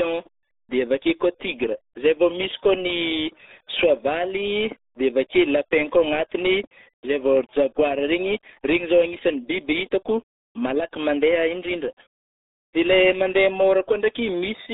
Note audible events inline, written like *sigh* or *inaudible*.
lion, de avake kô tigre, zay vô misy kô ny *hesitation* soavaly, de avake lapin kô agnatigny, zay vo ry jagoara regny, regny agnisany biby itako malaky mandeha indrindra. De lay mandeha môra kô ndraiky misy